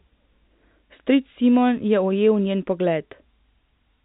Stric Simon je ujel njen pogled.